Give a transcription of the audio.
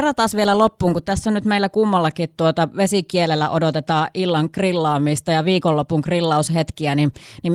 Kerrataan vielä loppuun, kun tässä nyt meillä kummallakin tuota vesikielellä odotetaan illan grillaamista ja viikonlopun grillaushetkiä, niin, niin